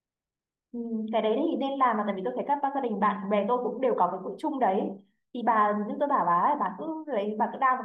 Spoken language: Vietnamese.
Ừ, cái đấy thì nên làm mà tại vì tôi thấy các ba gia đình bạn bè tôi cũng đều có cái quỹ chung đấy thì bà như tôi bảo bà ấy, bà cứ lấy bà cứ down một